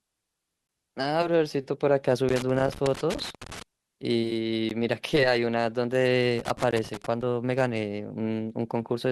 Ah, brothercito, por acá subiendo unas fotos. Y mira que hay una donde aparece cuando me gané un, un concurso de